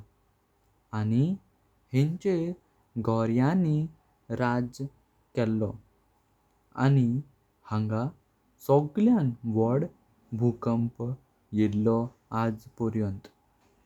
आणि हेन्चेर गोर्यानी राज केलो। आणि हांगा सगळ्यान वड भूकंप येळो आजपर्यंत।